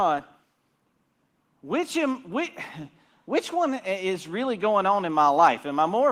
which am which, which one is really going on in my life? Am I more